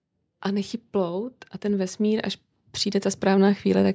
a nechy plout a ten vesmír, až přijde ta správná chvíle, tak